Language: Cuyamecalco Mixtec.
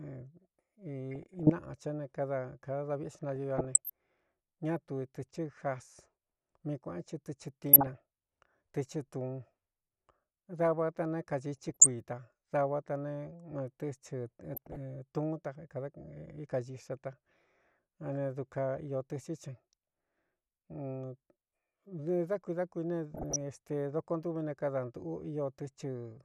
inaꞌa chá ne káda kada viꞌá cinaaúa ne ñátu tɨ̄chɨ́ jas míi kuēꞌen cí tɨchɨ tina tɨchɨ tūun dava ta ne kadichɨ́ kuita dava ta ne tɨ́chɨ tuún ta kíkañiꞌxa ta ane duka iō tɨchɨ́ cha dɨ dá kui dá kuine este doko ntúvi ne káda ntūꞌu ío tɨ́chɨ